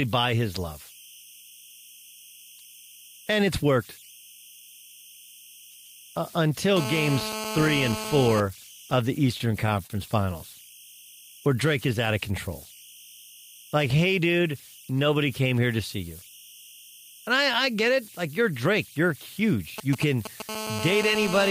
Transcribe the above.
buy his love. And it's worked uh, until games three and four of the Eastern Conference Finals, where Drake is out of control. Like, hey, dude, nobody came here to see you. And I, I get it. Like, you're Drake, you're huge. You can date anybody,